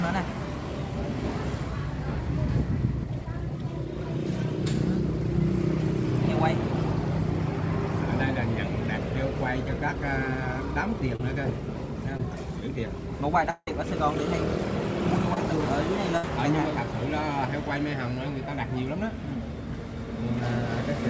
nữa nè quay ở đây là nhận đặt kêu quay cho các à, đám tiệc nữa đây những tiệc một vài đám tiệc ở Sài Gòn để hay mua quay từ ở dưới này lên ở nhà mà thật sự là heo quay mê hồng người ta đặt nhiều lắm đó ừ. Ừ, cái Sài